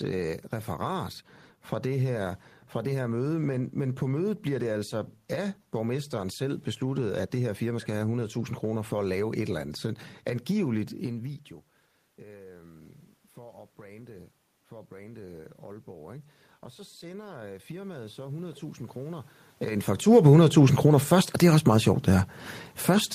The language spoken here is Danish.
øh, referat fra det her fra det her møde, men, men på mødet bliver det altså af borgmesteren selv besluttet, at det her firma skal have 100.000 kroner for at lave et eller andet. Så angiveligt en video øh, for at brande for at brande Aalborg. Ikke? Og så sender øh, firmaet så 100.000 kroner, øh, en faktur på 100.000 kroner først, og det er også meget sjovt det her, først